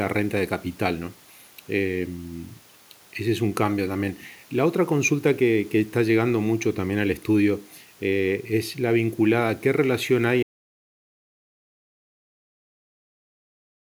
la renta de capital. ¿no? Em, ese es un cambio también. La otra consulta que, está llegando mucho también al estudio eh, es la vinculada a qué relación hay